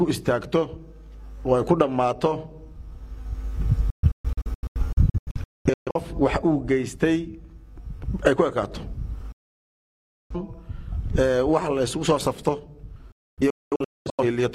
istaagto oo ay ku dhammaato inay qof wax uu geystay ay ku ekaato wax la soo safto iyo wax la soo hiiliyo